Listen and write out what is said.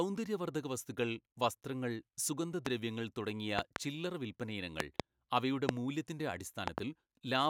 സൗന്ദര്യവർദ്ധകവസ്തുക്കൾ, വസ്ത്രങ്ങൾ, സുഗന്ധദ്രവ്യങ്ങൾ തുടങ്ങിയ ചില്ലറ വിൽപ്പനയിനങ്ങൾ അവയുടെ മൂല്യത്തിന്റെ അടിസ്ഥാനത്തിൽ